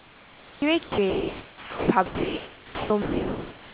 Kirei Kirei Republic Isomil